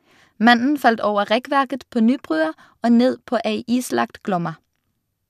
Mannen falt over rekkverket på Nybrua og ned på ei islagt Glomma.